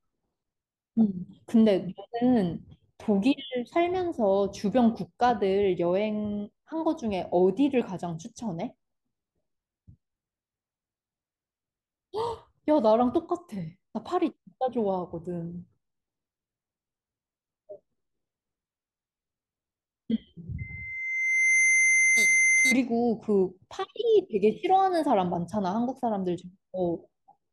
음. 근데 너는 독일 살면서 주변 국가들 여행한 거 중에 어디를 가장 추천해? 야, 나랑 똑같아. 나 파리 진짜 좋아하거든. 어, 그리고 그 파이 되게 싫어하는 사람 많잖아, 한국 사람들 중에. 어,